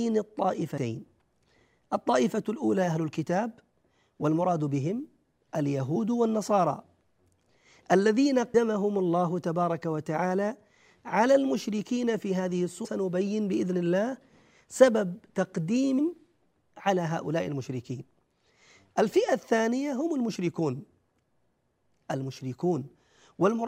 الطائفتين الطائفة الأولى أهل الكتاب والمراد بهم اليهود والنصارى الذين قدمهم الله تبارك وتعالى على المشركين في هذه السورة وسنبين بإذن الله سبب تقديمهم على هؤلاء المشركين الفئة الثانية هم المشركون المشركون والمراد